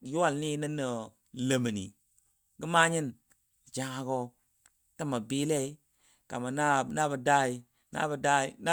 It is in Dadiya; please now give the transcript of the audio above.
yuwal ni nən nə lenəni, gə ma nyin janga go kamar na təmɔ sel lai na bə dai na bə dai na